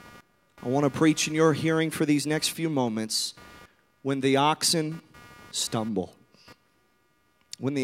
I want to preach in your hearing for these next few moments when the oxen stumble. When the